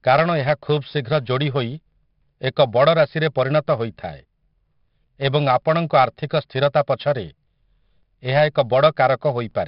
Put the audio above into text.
କାରଣ ଏହା ଖୁବ ଶୀଘ୍ର ଯୋଡ଼ି ହୋଇ ଏକ ବଡ଼ ରାଶିରେ ପରିଣତ ହୋଇଥାଏ, ଏବଂ ଆପଣଙ୍କ ଆର୍ଥିକ ସ୍ଥିରତା ପଛରେ ଏହା ଏକ ବଡ଼ କାରକ ହୋଇପାରେ